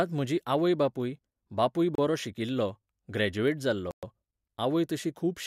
म्हजीं आवय बापूय, बापूय बरो शिकिल्लो, ग्रॅज्युएट जाल्लो, आवय तशी खूब